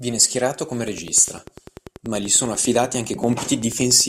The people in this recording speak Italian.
Viene schierato come regista, ma gli sono affidati anche compiti difensivi.